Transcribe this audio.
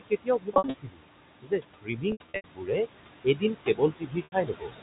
কেতিয়াও ভবা নাছিলো যে ষ্ট্ৰীমিং এপবোৰে এদিন কেবল টিভি-ৰ ঠাই ল’ব।